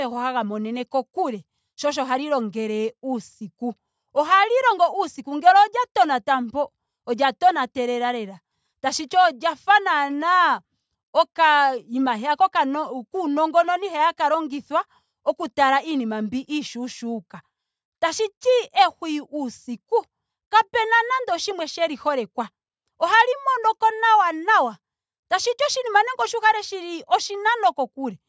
omeho haga monene kokule. Sho osho hali longele uusiku. Ohali longo uusiku. ngele olya tonata mpo olya tonatelela lela. Tashiti olya naana oka- nima heya koka kuunongononi heya haka longithwa oku tala iinima mbi iishuushuka. Tashiti ehwiyu uusiku kapena nando shimwe sheli holekwa. Ohali monoko nawa nawa. Tashiti oshinima nenge oshi kale shili oshinano kokule